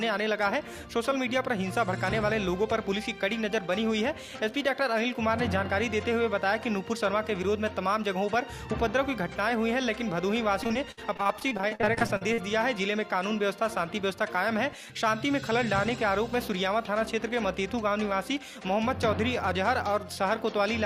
आने लगा है सोशल मीडिया पर हिंसा भड़काने वाले लोगों पर पुलिस की कड़ी नजर बनी हुई है SP DSP doctor Anil Kumar ने जानकारी देते हुए बताया कि नूपुर शर्मा के विरोध में तमाम जगहों पर उपद्रव की घटनाएं हुई हैं लेकिन भदोही वासियों ने अब आपसी भाईचारे का संदेश दिया है जिले में कानून व्यवस्था शांति व्यवस्था कायम है शांति में खलल डालने के आरोप में सुरियावा थाना क्षेत्र के मतेतु गाँव निवासी मोहम्मद चौधरी अजहर और शहर कोतवाली